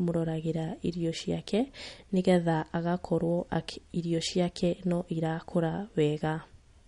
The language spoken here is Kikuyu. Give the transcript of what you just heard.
ũrĩmũroragĩra irio ciake, nĩgetha agakorwo atĩ irio ciake no irakũra wega.